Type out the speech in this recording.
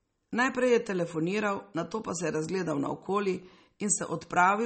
Najprej je telefoniral, nato pa se je razgledal naokoli in se odpravil